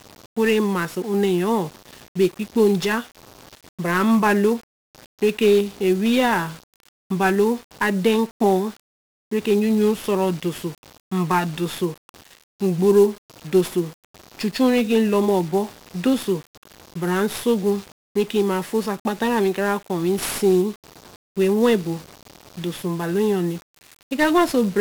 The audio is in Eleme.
be nja ba ra ba, re ke weii mbalo u ele n kpor re ke yur yui sūru̱ tor sō nba tor so ngbōrō tor sō chun- chun re ki lō mo ȯbȯ, bu ra so gu, re ki ma fȯ sē ākpā ra weii sie, tor so ma lo yor